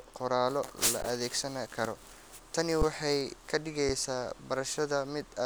qoraallo la akhrisan karo. Tani waxay ka dhigeysaa barashada mid